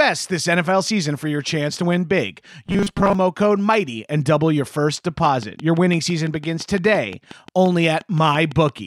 best this NFL season for your chance to win big. Use promo code MIGHTY and double your first deposit. Your winning season begins today only at MyBookie.